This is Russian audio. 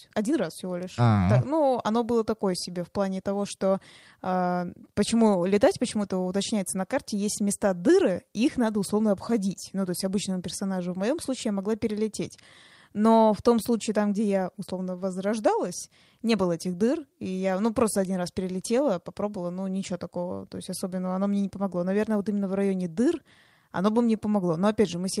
Один раз всего лишь. А-а-а. Так, ну, оно было такое себе в плане того, что э, почему летать почему-то уточняется на карте, есть места дыры, их надо условно обходить. Ну, то есть обычному персонажу в моем случае я могла перелететь. Но в том случае, там, где я условно возрождалась, не было этих дыр. И я, ну, просто один раз перелетела, попробовала, ну, ничего такого, то есть особенно оно мне не помогло. Наверное, вот именно в районе дыр оно бы мне помогло. Но опять же, мы сели